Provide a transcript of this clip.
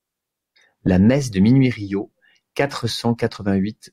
La messe de minuict Riault quatre cent quatre-vingt-huit